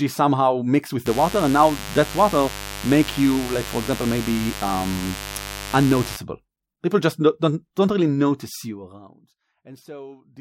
somehow mixed with the water, and now that water make you like for example maybe um, unnoticeable. People just no- don't don't really notice you around, and so